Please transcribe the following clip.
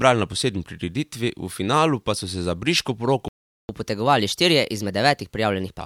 izbrali na posebni prireditvi, v finalu pa so se za briško poroko potegovali štirje izmed devetih prijavljenih